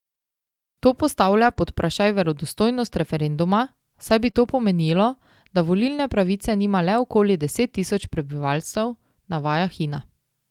To postavlja pod vprašaj verodostojnost referenduma, saj bi to pomenilo, da volilne pravice nima le okoli deset tisoč prebivalcev, navaja Hina.